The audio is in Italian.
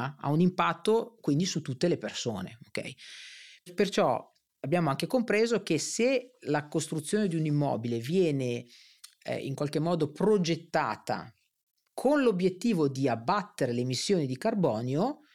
ha un impatto quindi su tutte le persone, ok? Perciò abbiamo anche compreso che se la costruzione di un immobile viene eh, in qualche modo progettata con l'obiettivo di abbattere le emissioni di carbonio,